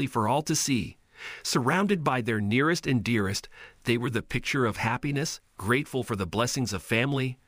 for all to see. Surrounded by their nearest and dearest, they were the picture of happiness, grateful for the blessings of family,